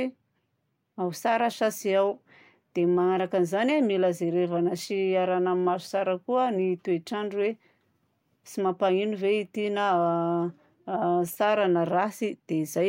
ao tsara sa tsy ao. Dia magnaraka izany a, mila jerevana sy arahagna maso tsara koa ny toetrandro hoe tsy mampanino ve ity na a tsara na ratsy, dia zay